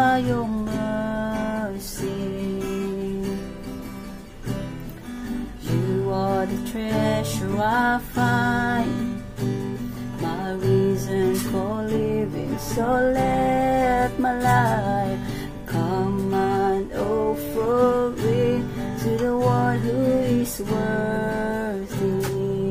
your mercy. You are the treasure I find, my reason for living. So let my life.